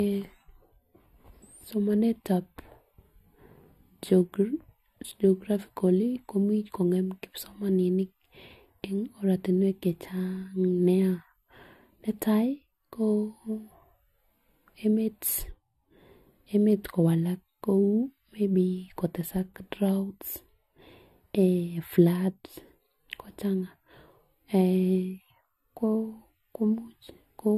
Eeh somanetab geographical komii kongem kipsomaninik en oratunwek chechang nia nitai ko emet kowalak kou may be kotesak droughts eeh floods kochanga eeh ko komuch